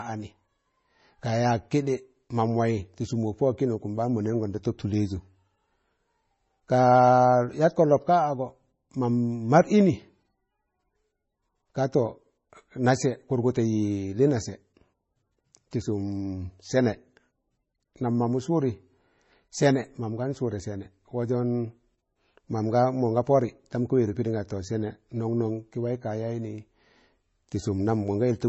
anyi ka yak keɗẹ mam wayị tị sụm wọk wọkịni,̣ ụkụm ɓaan mọn nẹẹngon ta tọb tụlẹị ju, kaa yat kọ lọb ka agọ mam mar ịnị ka tọ nasẹ kụrgụtẹ yịlị nasa tị sụm sẹnẹ nam mam sụụri sena mam gan sudi sene wajọn mam gan mọngaa pọre ndam ka wẹdụ pịrịm gayị tọ sẹnẹ nọn nọn kị waị ka yaịnị tịsụm nam mọn ga yịl ta